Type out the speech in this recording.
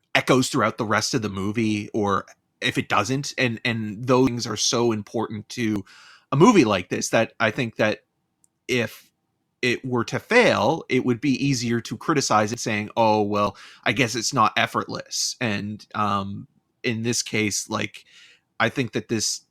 echoes throughout the rest of the movie or if it doesn't and and those things are so important to a movie like this that i think that if it were to fail it would be easier to criticize and saying oh well i guess it's not effortless and um in this case like i think that this